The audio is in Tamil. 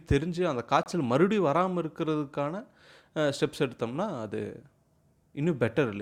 தெரிஞ்சு அந்த காய்ச்சல் மறுபடியும் வராமல் இருக்கிறதுக்கான ஸ்டெப்ஸ் எடுத்தோம்னா அது இன்னும் பெட்டர் இல்லையா